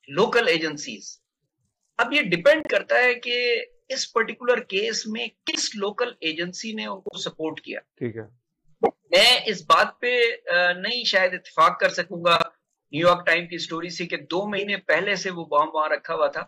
local agencies اب یہ depend کرتا ہے کہ اس پرٹیکولر کیس میں کس لوکل ایجنسی نے ان کو سپورٹ کیا ٹھیک ہے میں اس بات پہ نہیں شاید اتفاق کر سکوں گا نیو یارک ٹائم کی سٹوری سے کہ دو مہینے پہلے سے وہ بام وہاں رکھا ہوا تھا